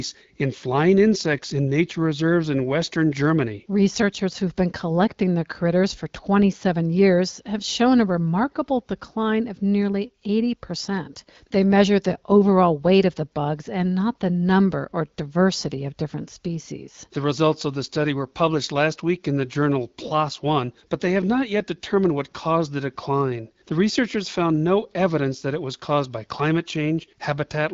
in flying insects in nature reserves in western Germany. Researchers who've been collecting the critters for 27 years have shown a remarkable decline of nearly 80%. They measured the overall weight of the bugs and not the number or diversity of different species. The results of the study were published last week in the journal PLOS One, but they have not yet determined what caused the decline. The researchers found no evidence that it was caused by climate change, habitat